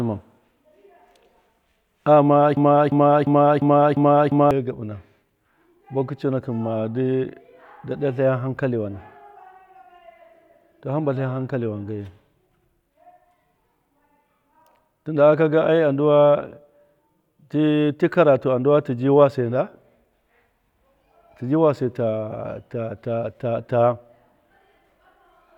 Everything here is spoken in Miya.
ɗiman aghama gaɓɨna lokaci buwakɨ conakɨn madɨ daɗa tlayakɨ hankaliwana hamba tlayan hankaliwan gaiyi tinda kaga ai a nduwa ti ti karatu andu tiji wase nda tiji wase ta ta ta gham